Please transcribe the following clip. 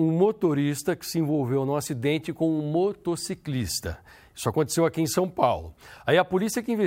um motorista que se envolveu num acidente com um motociclista. Isso aconteceu aqui em São Paulo. Aí a polícia que